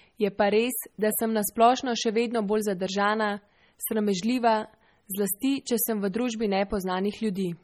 Je pa res, da sem na splošno še vedno bolj zadržana, sramežljiva, zlasti če sem v družbi nepoznanih ljudi.